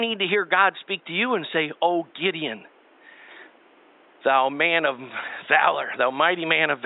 need to hear God speak to you and say, "Oh Gideon, thou man of valor, thou mighty man of